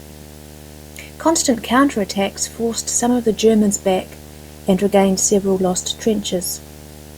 Constant counter-attacks forced some of the Germans back and regained several lost trenches.